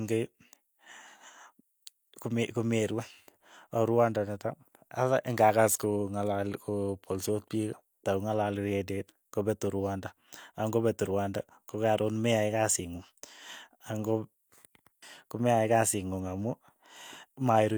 kei, kome kome rue, ako rwondot nitok, sasa ng'akas ko ng'alali ko polsoot piik nda ko ng'alali rediot, ko pete rwondo, ak ng'opet rwondo, ko karon meyae kasi ng'ung, ang'o komeyae kasit ng'ung amu mairu